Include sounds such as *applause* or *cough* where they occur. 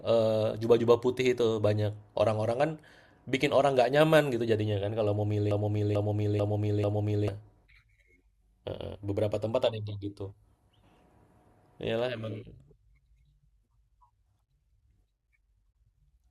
eh, jubah-jubah putih itu banyak orang-orang kan bikin orang nggak nyaman gitu jadinya kan kalau mau milih Heeh, beberapa tempat ada yang kayak gitu. Iyalah emang. *laughs*